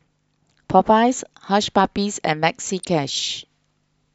Popeyes Hush Puppies and Maxi Cash